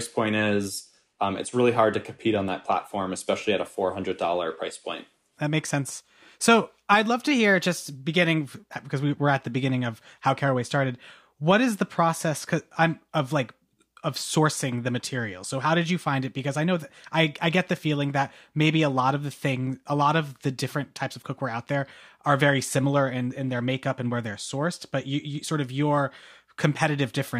point is um, it's really hard to compete on that platform especially at a $400 price point that makes sense so I'd love to hear just beginning because we were at the beginning of how Caraway started what is the process i I'm of like of sourcing the material. So how did you find it? Because I know that I, I get the feeling that maybe a lot of the thing, a lot of the different types of cookware out there are very similar in, in their makeup and where they're sourced. But you, you sort of your competitive difference